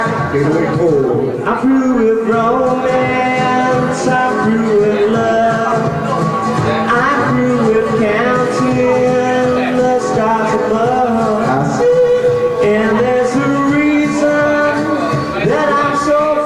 It went cold. I'm through with romance.